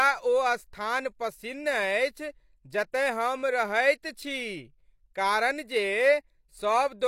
ओ स्थान पसिन्न अछि जतय हम रहैत छी कारण जे सभ